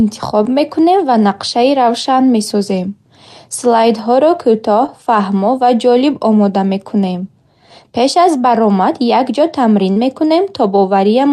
интихоб мекунем ва нақшаи равшан месозем. Слайдҳоро кӯтоҳ, фаҳмо ва ҷолиб омода мекунем. Пеш аз баромад якҷо тамрин мекунем, то бовариамон